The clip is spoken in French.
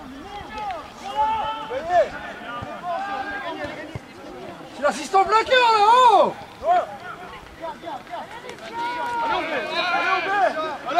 L'assistant bloqué là